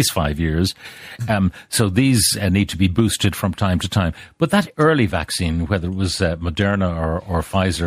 five years. Um, so these uh, need to be boosted from time to time. But that early vaccine, whether it was uh, Moderna or, or Pfizer